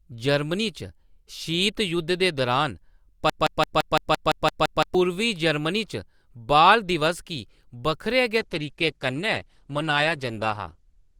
Germany च, शीत जुद्ध दे दुरान, पूर्बी जर्मनी च बाल दिवस गी बक्खरे गै तरीके कन्नै मनाया जंदा हा।